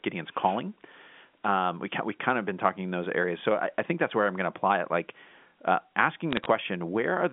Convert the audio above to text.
Gideon's calling. Um, we we kind of been talking in those areas, so I, I think that's where I'm going to apply it. Like uh, asking the question, where are